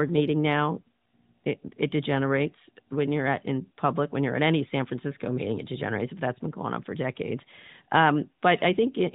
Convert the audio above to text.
meeting now, it, it degenerates when you're at in public when you're at any san francisco meeting it degenerates but that's been going on for decades um, but i think in,